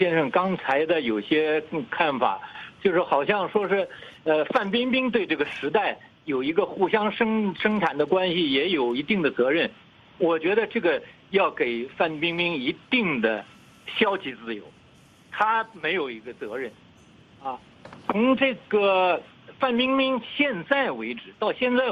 先生刚才的有些看法，就是好像说是，呃，范冰冰对这个时代有一个互相生生产的关系，也有一定的责任。我觉得这个要给范冰冰一定的消极自由，她没有一个责任，啊，从这个范冰冰现在为止，到现在